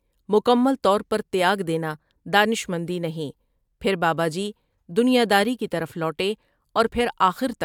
مکمل طور پر تیاگ دینا دانش مندی نہیں پھر بابا جی دنیا داری کی طرف لوٹے اور پھر آخر